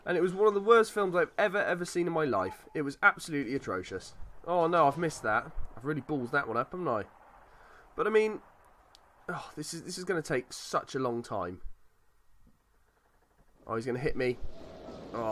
and it was one of the worst films I've ever ever seen in my life. It was absolutely atrocious. Oh no, I've missed that. I've really balls that one up, haven't I? But I mean, oh, this is this is going to take such a long time. Oh, he's going to hit me.